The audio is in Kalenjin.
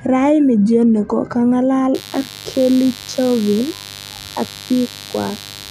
"Raini jioni ko kangalal ak Kellie Chauvin ak pik kwak.